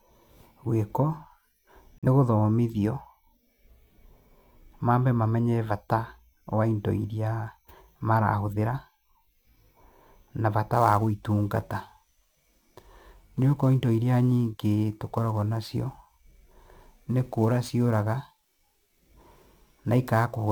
gwĩkwo, gũthomithio, mambe mamenye bata wa indo iria marahũthĩra na bata wa gũitungata. Nĩ ũgũkora indo iria nyingĩ tũkoragwo nacio, nĩ kũũra ciũraga na ikaga